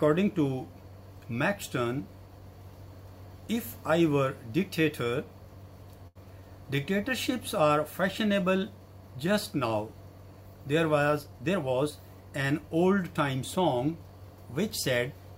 according to Maxton, if I were dictator, Dictatorships are fashionable just now. There was, there was an old time song which said,